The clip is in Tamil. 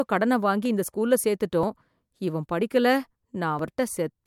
கடன வாங்கி இந்த ஸ்கூல்ல சேத்துட்டோம், இவன் படிக்கல நான் அவர்ட்ட செத்தேன்.